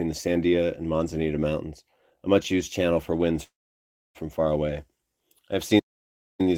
the Sandia and Manzanita Mountains, a much used channel for winds from far away. I have seen these